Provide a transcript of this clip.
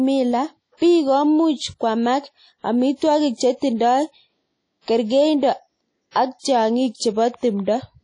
kimila, biik komuj kwamak amitwakik chetindoo kergeindoo ak tyang'ing chebo timndoo.